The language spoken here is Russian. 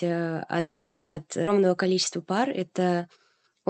э, от э, огромного количества пар, это